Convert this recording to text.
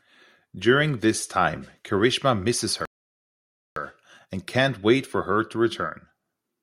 During this time Kirishima misses her and can't wait for her to return.